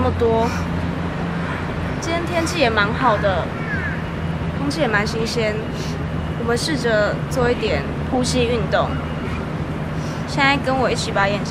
么多。今天天气也蛮好的，空气也蛮新鲜。我们试着做一点呼吸运动。现在跟我一起把眼